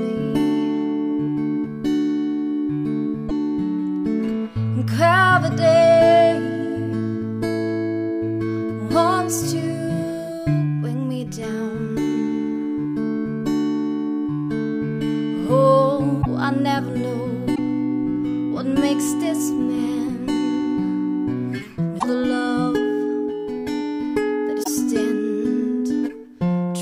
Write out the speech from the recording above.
me. And have a day wants to bring me down. Oh, I never know. stand.